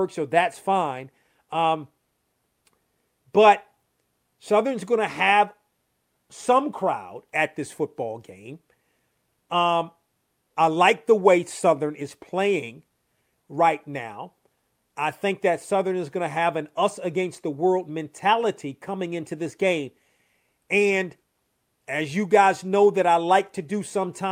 so that's fine. Um, but Southern's going to have some crowd at this football game. Um, I like the way Southern is playing right now. I think that Southern is going to have an us against the world mentality coming into this game. And as you guys know that I like to do sometimes